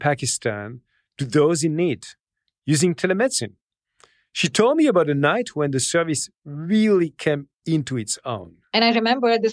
Pakistan to those in need using telemedicine. She told me about a night when the service really came into its own. And I remember this